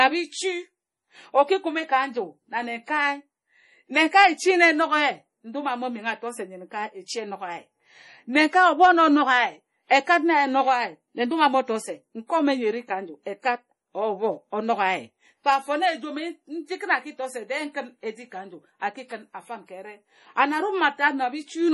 na bichu o ki kume ka nji nannenkae onenkae e chi na e noghe ye ndum a mo menghe a to se nyo nnenkae echi enogha ye. Nnenkae obho na o nogha ye ekat na e nogha ye nnendum a mo to se nkae ome nyo e ri na ye ka onyoe nju ekat or abho o nogha ye. Kpe a fone ejum nji. Kǝn a to se dee n kǝn e di ka nju a ki kǝn a fam ka ere. Anearum mma kat na bichu